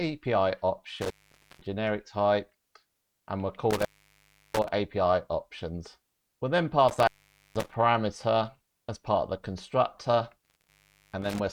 API options generic type, and we'll call API options. We'll then pass parameter as part of the constructor, we'll